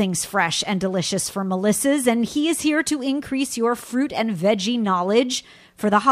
things fresh and delicious for Melissa's. And he is here to increase your fruit and veggie knowledge for the